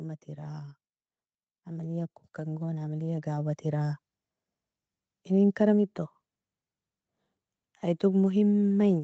domatira, amaliag kon kan gon amaliag awatira, inen karamido idog مهمة in